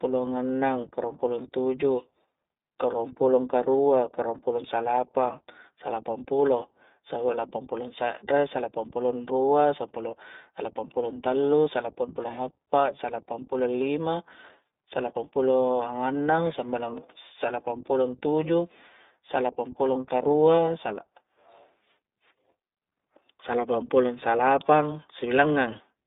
pulong annang, karua pulong tuju, karua pulong karua, karua pulong salapang salapang pulo, salapang pulong se're, salapang pulong rua salapang pulong tallu, salapang pulong appa, salapang pulong lima, salapang pulong annang, salapang pulong tuju, salapang pulong karua, sala' salapang pulong salapang, sibilangngang